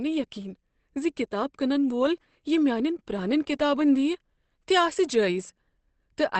یقین زِ کتاب کٕنن وول یہِ میٛانین پرٛانین كِتابن دِیہِ تہِ آسہِ جٲیزٕ، تہٕ